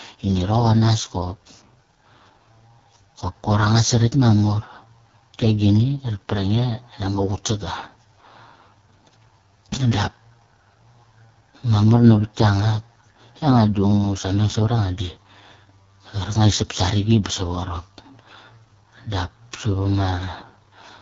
ini roqonas kop. Kop qoir anga saritk mamor. Te agini? Rat para nge, nama qutsaga. Dao mamar navat yanga. Yanga di ngu sameng savara nga di, qarkanga i sap saragi ba sava qarop. Dap savama,